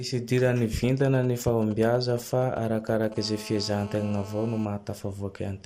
Tsisy idiran'ny vintana ny fahombiaza fa arakaraky ze fiezategna avao no maha tafavoaky